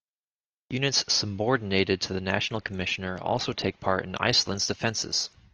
Units subordinated to the National Commissioner also take part in Iceland's defences.